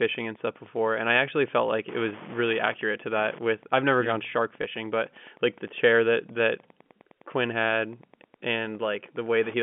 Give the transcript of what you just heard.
fishing and stuff before, and I actually felt like it was really accurate to that. With I've never yeah. gone shark fishing, but like the chair that that Quint had and like the way that he